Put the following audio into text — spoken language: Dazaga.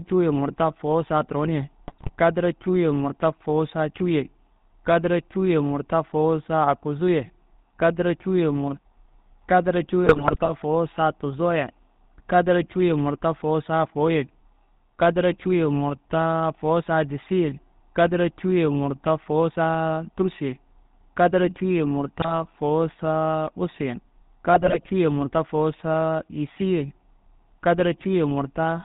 cûu ye murta fôu saa turon ye, kadara cûu ye murta fôu saa cûu ye, kadara cûu ye murta fôu saa aguzuu ye, kadara cûu ye murta kadara cûu murta fôu saa tuzoo ye, kadara cûu ye murta fôu saa fôu ye, kadara cûu ye murta fôu saa disii ye, kadara cûu ye murta fôu saa tûrusu ye, kadara cûu ye murta fôu saa ussu ye, kadara cûu ye murta fôu saa yîsii ye, kadara cûu ye